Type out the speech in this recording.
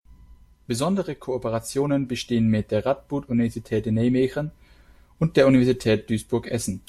Besondere Kooperationen bestehen mit der Radboud-Universität Nijmegen und der Universität Duisburg-Essen.